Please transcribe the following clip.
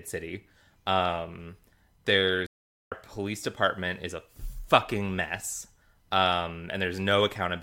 city. Um, there's police department is a fucking mess, um, and there's no